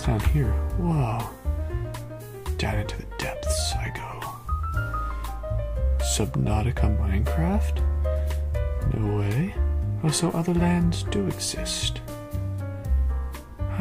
down here. Whoa. Down into the depths I go. Subnautica Minecraft? No way. Oh, so other lands do exist.